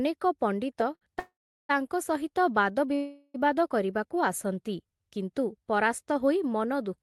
ଅନେକ ପଣ୍ଡିତ ତାଙ୍କ ସହିତ ବାଦବିବାଦ କରିବାକୁ ଆସନ୍ତି, କିନ୍ତୁ ପରାସ୍ତ ହୋଇ, ମନଦୁଃଖରେ